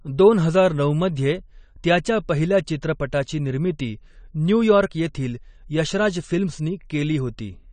दोन हजार नऊ मध्ये त्याच्या पहिल्या चित्रपटाची निर्मिती न्यूयॉर्क येथील यशराज फिल्म्सनी केली होती.